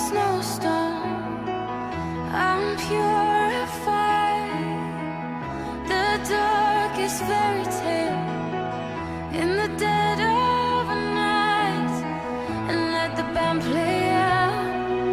purify the darkest fairy tale in the dead of